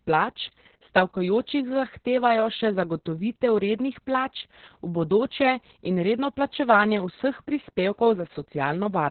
plač stavkajoči zahtevajo še zagotovitev rednih plač v bodoče in redno plačevanje vseh prispevkov za socialno